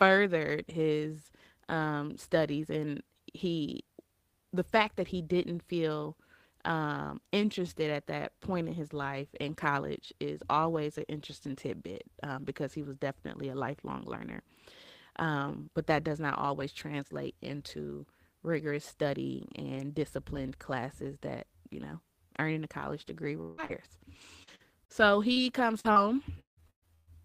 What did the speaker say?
furthered his um, studies. And he, the fact that he didn't feel um, interested at that point in his life in college is always an interesting tidbit um, because he was definitely a lifelong learner. Um, but that does not always translate into rigorous study and disciplined classes that, you know, earning a college degree requires. So he comes home.